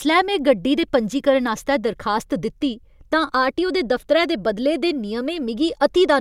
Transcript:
में गड्डी दे पंजीकरण आस्तै दरखास्त दित्ती तां आरटीओ दे दफतरै दे बदले दे नियमें मिगी अति दा